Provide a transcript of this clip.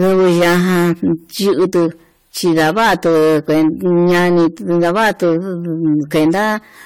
yengui yaján xhiutu xhindavatuu tu kuen ñani kendavatu kuenda